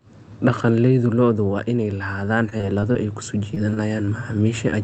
Dhaqanleyda lo'du waa inay lahaadaan xeelado ay ku soo jiidanayaan macaamiisha